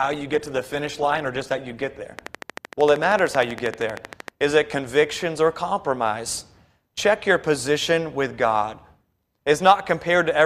you get to the finish line or just that you get there? Well, it matters how you get there is it convictions or compromise? Check your position with God. It's not compared to